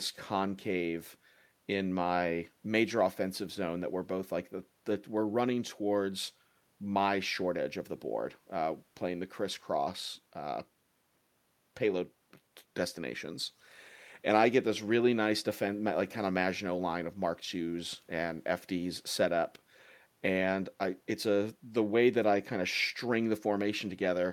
concave in my major offensive zone that we're both like the that we're running towards my short edge of the board, uh, playing the crisscross uh, payload destinations. And I get this really nice defense, like kind of Maginot line of Mark IIs and FDs set up. And I, it's a the way that I kind of string the formation together.